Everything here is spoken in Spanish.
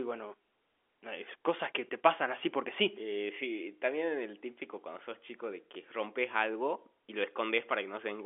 y bueno, cosas que te pasan así porque sí. Eh, sí, también el típico cuando sos chico de que rompes algo y lo escondes para que no se den